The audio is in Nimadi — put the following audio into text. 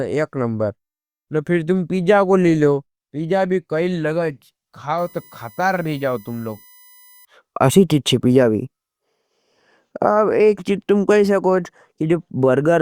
न एक नंबर। न फिर तुम पीजा को ले लो। पीजा भी कैल लगाएँ, खाओ तो खतार नहीं जाओ तुम लोग। असी चीज हज पीजा भी। अब एक चीज तुम कहे सको जो बर्गर